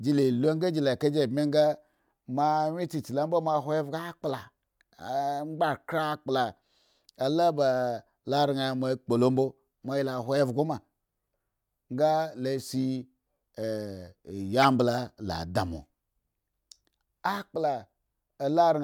jila longeji laka di nobi anga mo annuye tsitsi lo mbo mo hwo evgo a lepla, ohghakre akpla la dran ba wo kpo lo mbo, mo hvo sugo ma ango lu si aya mbla la de mo akpla la ran